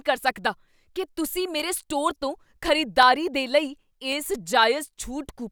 ਕਰ ਸਕਦਾ ਕੀ ਤੁਸੀਂ ਮੇਰੇ ਸਟੋਰ ਤੋਂ ਖ਼ਰੀਦਦਾਰੀ ਦੇ ਲਈ ਇਸ ਜਾਇਜ਼ ਛੂਟ